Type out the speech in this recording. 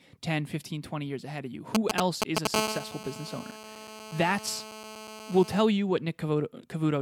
10 15 20 years ahead of you who else is a successful business owner that's will tell you what nick cavuto, cavuto